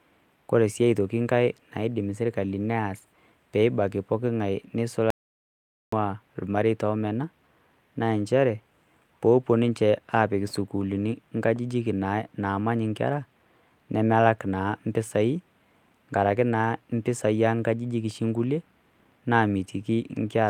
Kore sii aitoki nkai naidim serkali neas, peebaiki pookingai neisulaki naing'ua ilmareita oomena, naa nchere pee epuo ninche apik isukulini inkajijik naamany inkera nemelak naa impisai enkaraki naa impisai o nkajijik oshi inkulie, naamitiki inkera